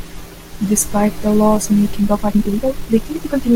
Despite the laws making dog fighting illegal, the activity continued